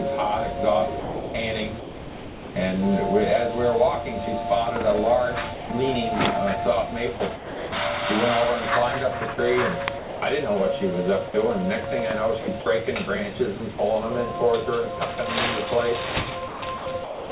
was hot, exhausted. I didn't know what she was up to, and next thing I know, she's breaking branches and pulling them in towards her and tucking them into place.